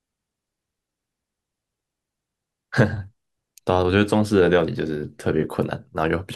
对啊，我觉得中式的料理就是特别困难，然后又比较